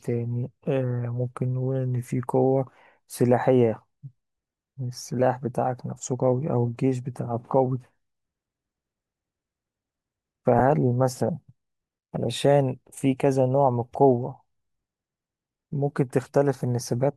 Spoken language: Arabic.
تاني آه ممكن نقول إن في قوة سلاحية السلاح بتاعك نفسه قوي أو الجيش بتاعك قوي فهل مثلا علشان في كذا نوع من القوة ممكن تختلف النسبات